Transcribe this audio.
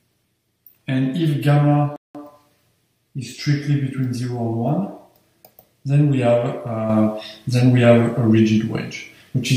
And if gamma is strictly between 0 and 1, then we have, uh, then we have a rigid wage, which